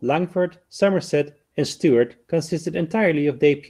Langford, Somerset and Stuart consisted entirely of day